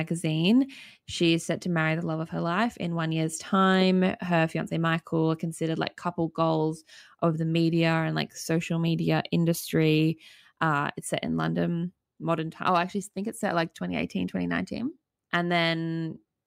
magazine. She's set to marry the love of her life in one year's time. Her fiance Michael are considered like couple goals of the media and like social media industry. Uh, it's set in London, modern time. Oh, I actually think it's set like 2018, 2019. And then